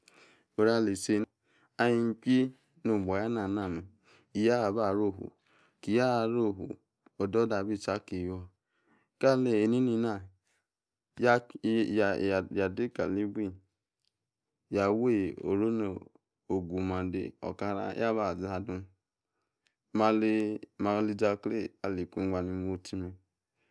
me ahim chwi nobuaya ana aliname̱ iyia aba vet ofu. Ki yia are ofu, o̱do̱do̱ abi si aki iwio̱ Kali eneneng yade kali bui, ya wi orona ogumand okara yabaa azi adun. Mali zakle ili kwa engba ni motsi me̱